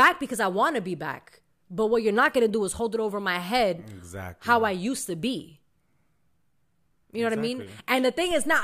back because I want to be back. But what you're not going to do is hold it over my head exactly how I used to be. You know exactly. what I mean? And the thing is now